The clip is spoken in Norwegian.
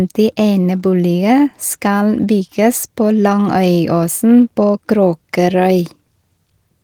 eneboliger skal bygges på Langøyåsen på Kråkerøy.